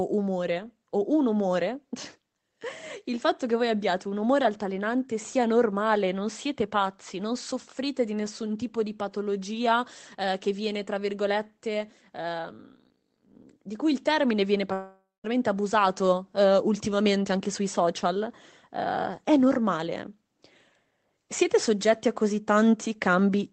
o umore o un umore, il fatto che voi abbiate un umore altalenante sia normale, non siete pazzi, non soffrite di nessun tipo di patologia eh, che viene, tra virgolette, eh, di cui il termine viene particolarmente abusato eh, ultimamente anche sui social, eh, è normale. Siete soggetti a così tanti cambi